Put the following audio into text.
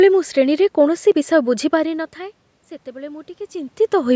ମୁଁ ଶ୍ରେଣୀରେ କୌଣସି ବିଷୟ ବୁଝିପାରିନଥାଏ, ସେତେବେଳେ ମୁଁ ଟିକେ ଚିନ୍ତିତ